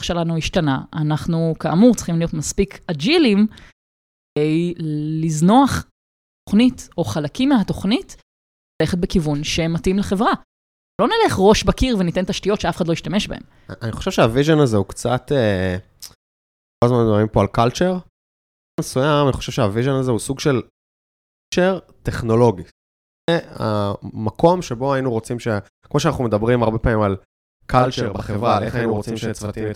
שלנו השתנה, אנחנו כאמור צריכים להיות מספיק אג'ילים כדי לזנוח התוכנית, או חלקים מהתוכנית, וללכת בכיוון שמתאים לחברה. לא נלך ראש בקיר וניתן תשתיות שאף אחד לא ישתמש בהן. אני חושב שהוויז'ן הזה הוא קצת... אה, הזמן מדברים פה על קלצ'ר. מסוים, אני חושב שהוויז'ן הזה הוא סוג של קלצ'ר טכנולוגי. זה המקום שבו היינו רוצים ש... כמו שאנחנו מדברים הרבה פעמים על קלצ'ר בחברה, על איך היינו רוצים שצוותים